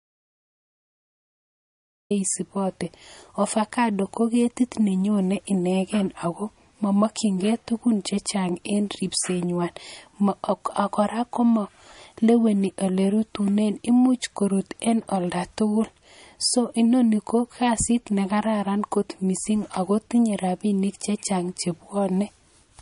iteisibote, Ovacado KO ketit neyone inegen akoo momokchi ge tugun chechang eng ripsenywan. Kora komoleweni olerutunen much koruut en oltatugul so inoni ko kasit nekararan lot missing ako tinye rabinik chechang chebwone